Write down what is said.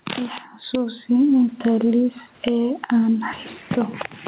i xasuusi inta liis ee aan haysto